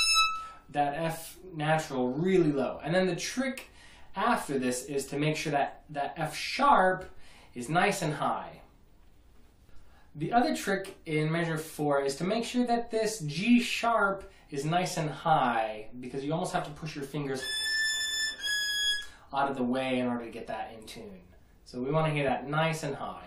that F natural really low. And then the trick after this is to make sure that that F sharp is nice and high. The other trick in measure four is to make sure that this G sharp is nice and high because you almost have to push your fingers out of the way in order to get that in tune. So we want to hear that nice and high.